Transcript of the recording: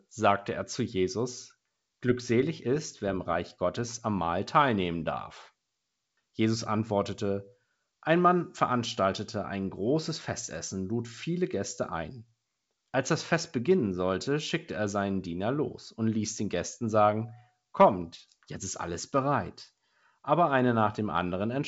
sagte er zu Jesus, Glückselig ist, wer im Reich Gottes am Mahl teilnehmen darf. Jesus antwortete, Ein Mann veranstaltete ein großes Festessen, lud viele Gäste ein. Als das Fest beginnen sollte, schickte er seinen Diener los und ließ den Gästen sagen, Kommt, jetzt ist alles bereit. Aber einer nach dem anderen